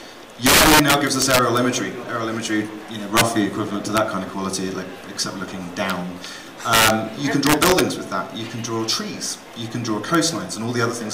Yahoo now gives us aerial imagery, aerial imagery, you know, roughly equivalent to that kind of quality, like, except looking down. Um, you can draw buildings with that, you can draw trees, you can draw coastlines and all the other things